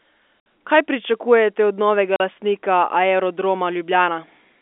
Kaj pričakujete od novega lastnika Aerodroma Ljubljana?